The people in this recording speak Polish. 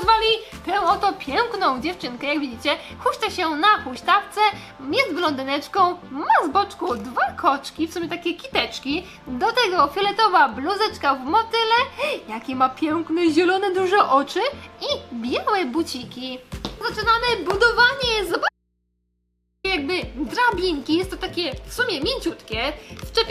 tę oto piękną dziewczynkę. Jak widzicie, huśta się na huśtawce, jest blondyneczką, ma z boczku dwa koczki, w sumie takie kiteczki, do tego fioletowa bluzeczka w motyle, jakie ma piękne, zielone, duże oczy i białe buciki. Zaczynamy budowanie! Zobaczcie, jakby drabinki, jest to takie w sumie mięciutkie.